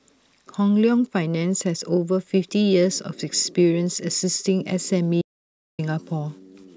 Hong Leong finance has over fifty years of experience assisting S M E's Singapore